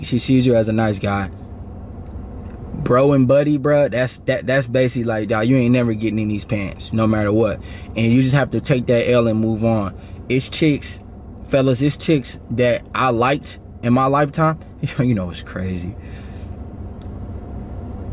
she sees you as a nice guy. Bro and buddy, bro, that's that that's basically like dog, you ain't never getting in these pants, no matter what. And you just have to take that L and move on. It's chicks, fellas, it's chicks that I liked in my lifetime. you know it's crazy.